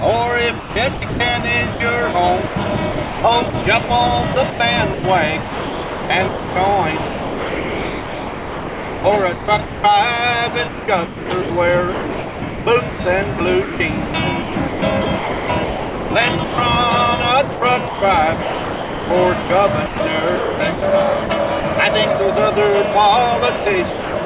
or if Ketchikan is your home, oh, jump on the bandwagon and join the winning team. Or a truck driving governor wearing boots and blue jeans. Let's run a truck driver for governor. To those other politicians